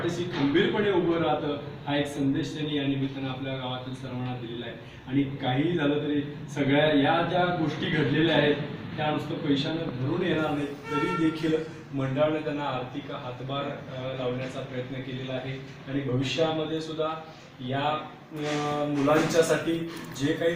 पाठीशी खंबीरपणे उभं राहतं हा एक संदेश त्यांनी या निमित्तानं आपल्या गावातील सर्वांना दिलेला आहे आणि काहीही झालं तरी सगळ्या या ज्या गोष्टी घडलेल्या आहेत त्या नुसतं पैशानं भरून येणार नाही तरी देखील मंडळाने त्यांना आर्थिक हातभार लावण्याचा प्रयत्न केलेला आहे आणि भविष्यामध्ये सुद्धा या मुलांच्यासाठी जे काही